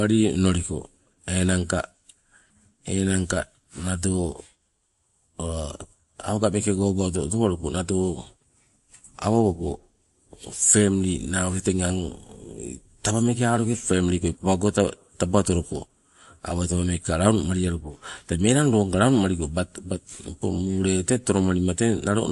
malili onoliko. Enangka enangka nado awaga meeke gaugauto otowaluko, nado awa owago femli naa ule teng ang taba meeke aloke femli ke taba otoloko, awatewa meekeka launumalialuko, tee melang loonga launumaliko bat- bat opong mule tee tolomalima tee nalo